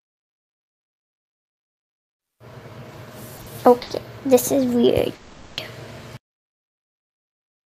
Okay, this is weird.